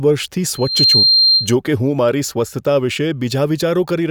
વર્ષથી સ્વચ્છ છું, જો કે હું મારી સ્વસ્થતા વિશે બીજા વિચારો કરી